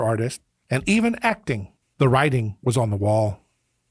artists, and even acting, the writing was on the wall.